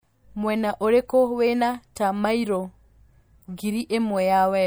mwena ũrikũ wĩna ta maĩro ngiri ĩmwe ya